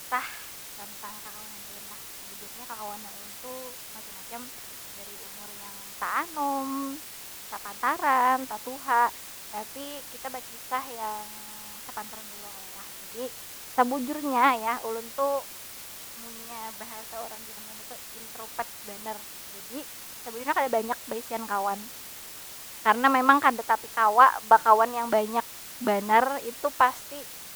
tentang kakawanan ulun lah. Sabujurnya kakawanan ulun tu macam- macam dari umur yang taanum, sapataran, tatuha. Tapi kita bakisah yang sepantaran dulu kalo lah? Jadi, sabujurnya ya ulun tu munnya bahasa urang jaman wahini tu intropet banar. Jadi sebujurnya kada banyak beisian kawan. Karena memang kada tapi kawa bakawan yang banyak banar. Itu pasti